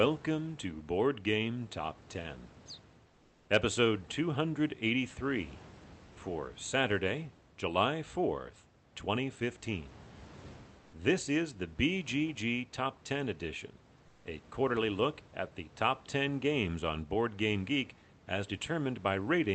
Welcome to Board Game Top Tens, episode 283 for Saturday, July 4th, 2015. This is the BGG Top 10 edition, a quarterly look at the top 10 games on Board Game Geek as determined by ratings